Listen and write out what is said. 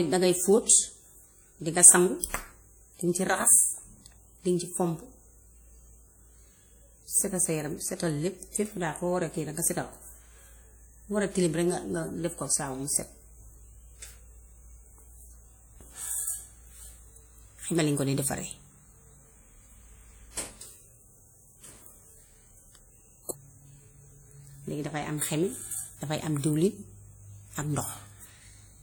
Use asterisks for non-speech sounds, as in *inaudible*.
dangay fóot, dinga sangu, diŋ ci raxas, diŋ ci fompu setal sa yaram, setal lépp, fépp daal. Foo war a kii rekk nga setal ko. Fu war a tilim rekk nga nga nga def kook saabu bam set. *noise* Xime lañ ko dee defare. *noise* Léegi dafaay am xeme, dafaay am dëwlin ak ndox.